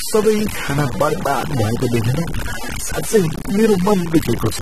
सबै खाना बर्बाद भएको देखेर साँच्चै मेरो मन दुखेको को